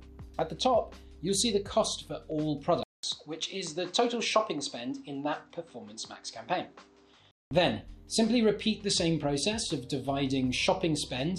At the top, you'll see the cost for all products, which is the total shopping spend in that Performance Max campaign. Then, simply repeat the same process of dividing shopping spend